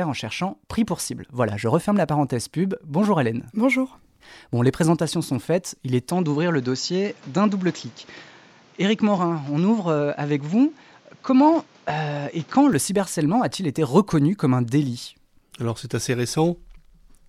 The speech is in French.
en cherchant Prix pour cible. Voilà, je referme la parenthèse pub. Bonjour Hélène. Bonjour. Bon, les présentations sont faites, il est temps d'ouvrir le dossier d'un double clic. Éric Morin, on ouvre euh, avec vous. Comment euh, et quand le cybercellement a-t-il été reconnu comme un délit Alors c'est assez récent,